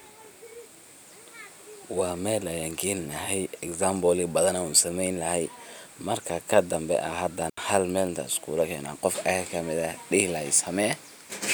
waa Mel ayan geyn laahay, example yaa bathaan ayan u sameyni lahaay, markaa kadanbe, a hadana hal Mel inta iskugu keno, qof ayaka kamiid ah dihi lahaay samee.